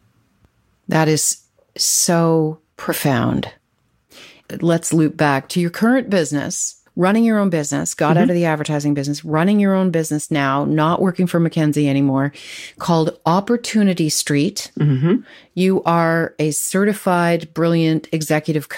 That is so profound. Let's loop back to your current business, running your own business, got mm-hmm. out of the advertising business, running your own business now, not working for Mackenzie anymore, called Opportunity Street. Mm-hmm. You are a certified, brilliant executive